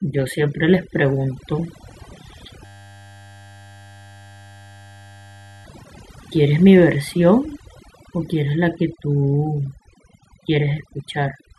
yo siempre les pregunto, ¿quieres mi versión o quieres la que tú quieres escuchar?